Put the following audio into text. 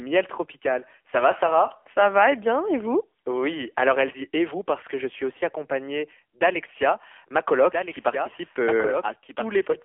Miel Tropical. Ça va, Sarah Ça va, et bien, et vous oui, alors elle dit et vous parce que je suis aussi accompagnée d'Alexia, ma coloc, qui participe euh, à tous les